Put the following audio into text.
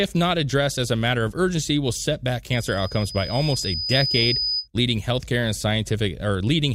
if not addressed as a matter of urgency, will set back cancer outcomes by almost a decade, leading healthcare and scientific or leading